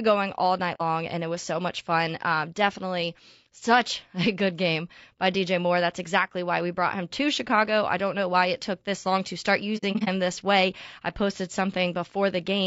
it going all night long, and it was so much fun. Um, definitely such a good game by DJ Moore. That's exactly why we brought him to Chicago. I don't know why it took this long to start using him this way. I posted something before the game,